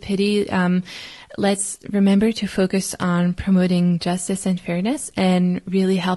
pity, um, let's remember to focus on promoting justice and fairness and really